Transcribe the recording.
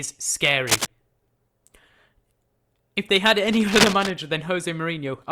scary. If they had any other manager than Jose Mourinho,